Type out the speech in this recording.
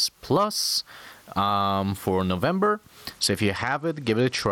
Plus um, for November. So if you have it, give it a try.